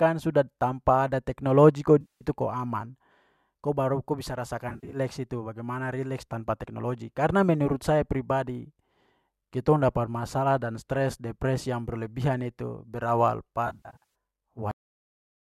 sudah. Tampa ada teknologi ko ko aman. Ko baru ko bisa rasakan rileks itu, bagaimana rileks tanpa teknologi. Karena menurut saya pribadi, kitong dapat masalah dan stres depresi yang berlebihan itu berawal pada whatsapp.